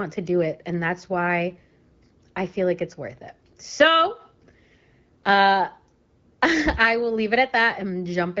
want to do it and that's why I feel like it's worth it. So, uh, I will leave it at that and jump